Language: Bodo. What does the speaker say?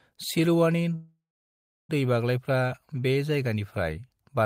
NaN